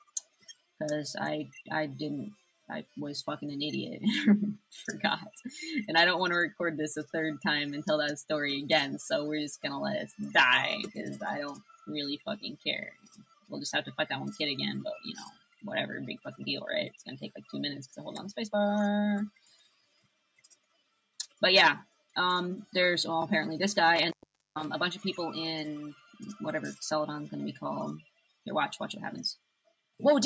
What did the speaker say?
because I I didn't I was fucking an idiot forgot. And I don't want to record this a third time and tell that story again, so we're just gonna let it die because I don't really fucking care. We'll just have to fight that one kid again, but you know, whatever, big fucking deal, right? It's gonna take like two minutes because I hold on the spacebar. But yeah, um, there's well, apparently this guy, a bunch of people in whatever Celadon's gonna be called. Here, watch, watch what happens whoa, it